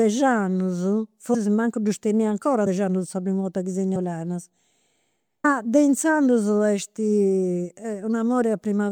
dexi annus, forzis mancu ddus tenia 'ncora dexi annus sa primu 'orta chi seu 'enida Solanas, ma de inzandus est u' amore a prima